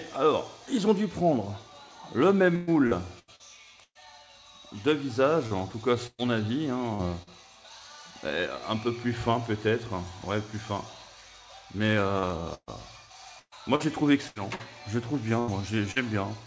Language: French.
alors, ils ont dû prendre le même moule deux visages, en tout cas c'est mon avis, hein, euh, un peu plus fin peut-être, ouais plus fin. Mais euh, moi j'ai trouvé excellent, je trouve bien, moi j'aime bien.